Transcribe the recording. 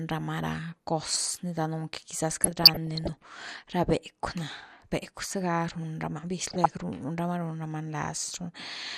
rama ra cosni danunu quizás queity randinu ra becw na, becw zega run rama viz lueg run rama run ramanlaz